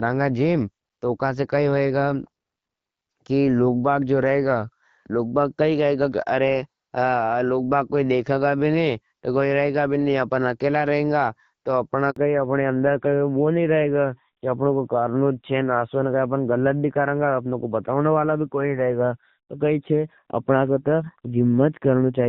करेंगा जिम, तो उका से काई होईगा, की लोग चेन आश्वण करेंगा। अपने गल्लत भी करेंगा, तो अपनो को बताओन वाला भी कोई रहेगा, तो कही छे, अपना का तो जिम मेंच करनो